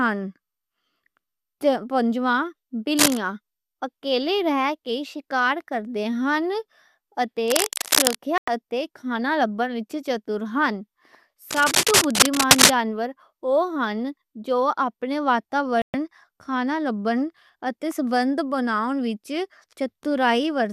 ہن۔ پان٘جواں، بِلیا اکیلی رہ کے شکار کردے ہن اتے سرکھیا اتے کھانا لبھن وچ چتور ہن۔ ساݨ بُدّھی مان جانور او ہن جو اپنے واتاورن، کھانا لبھن اتے سبندھ بناؤن وچ چتورائی ورت